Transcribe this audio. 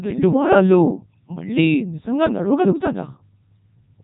రెండు వారాల్లో మళ్ళీ నిజంగా నడవగలుగుతానా?